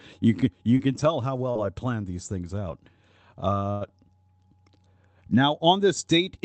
you can, you can tell how well I planned these things out. Uh, now, on this date